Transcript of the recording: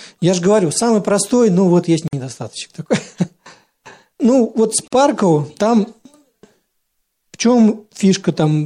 Я же говорю, самый простой, ну вот есть недостаточек такой. Ну вот Sparkle, там в чем фишка там